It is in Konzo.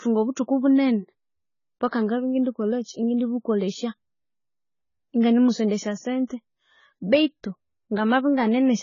obuthuku bunene paka ngabya ingindi kolhaki ingindibukolhesya inginanimusondya esyo sente bethu ngamabya inganina